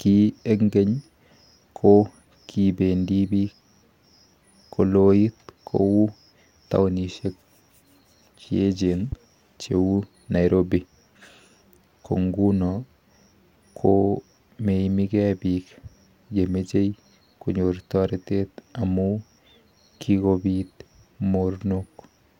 eng keny missing ko kipendii piik taonisheek cheloween komachee taritisheeet